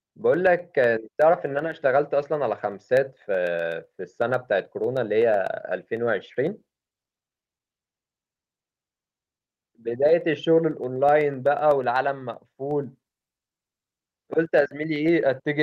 بقول لك آه، تعرف ان انا اشتغلت اصلا على خمسات في في السنه بتاعت كورونا اللي هي 2020 بدايه الشغل الاونلاين بقى والعالم مقفول قلت يا زميلي ايه اتجه